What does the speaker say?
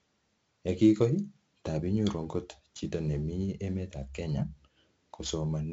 Yeki koi, tapinyoru angot chito nemi emet ap Kenya kosomane